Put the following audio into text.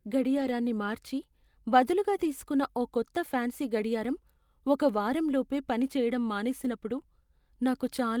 గడియారాన్ని మార్చి బదులుగా తీసుకున్న ఓ కొత్త ఫాన్సీ గడియారం ఒక వారం లోపే పని చెయ్యడం మానేసినప్పుడు నాకు చాలా